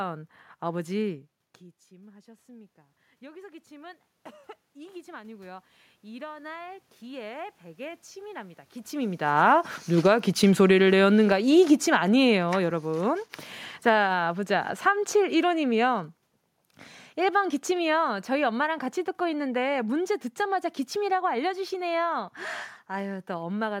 아버지, 기침하셨습니까? 여기서 기침은 이 기침 아니고요. 일어날 기에 베개 침이 납니다. 기침입니다. 누가 기침 소리를 내었는가? 이 기침 아니에요, 여러분. 자, 보자. 371호님이요. 1번 기침이요. 저희 엄마랑 같이 듣고 있는데 문제 듣자마자 기침이라고 알려주시네요. 아유, 또 엄마가